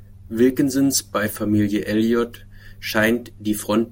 Wilkinsons bei Familie Elliot scheint die Fronten